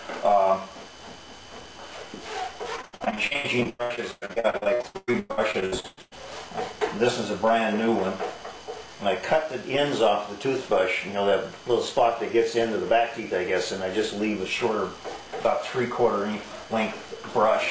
Uh, I'm changing brushes. I've got like three brushes this is a brand new one. And I cut the ends off the toothbrush, you know, that little spot that gets into the back teeth, I guess, and I just leave a shorter, about three-quarter inch length brush.